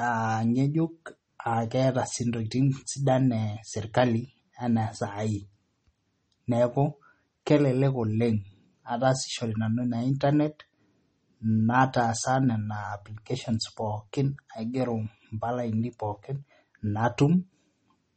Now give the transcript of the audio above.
aa keeta sii intokiting sidan eserkali enaa saai neeku kelelek oleng ataasishore nanu ina internet nataasa nena applications pookin aigero impala ainei pookin inatum